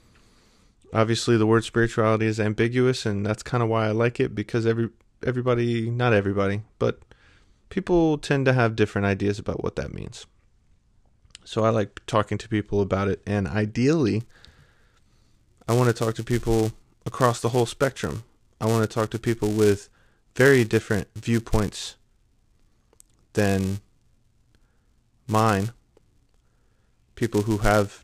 Obviously, the word spirituality is ambiguous, and that's kind of why I like it because every everybody, not everybody, but people tend to have different ideas about what that means. So I like talking to people about it, and ideally, I want to talk to people across the whole spectrum. I want to talk to people with very different viewpoints than mine people who have